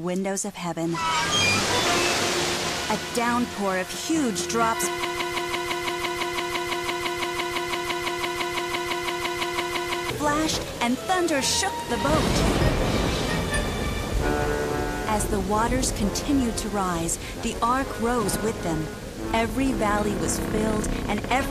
windows of heaven. A downpour of huge drops flashed, and thunder shook the boat. As the waters continued to rise, the ark rose with them, Every valley was filled and every